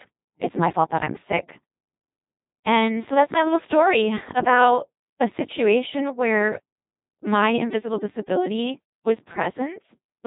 it's my fault that I'm sick. And so that's my little story about a situation where my invisible disability was present,